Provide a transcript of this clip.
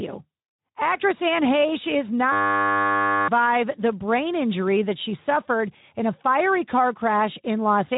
you. Actress Anne Heche is not survive the brain injury that she suffered in a fiery car crash in Los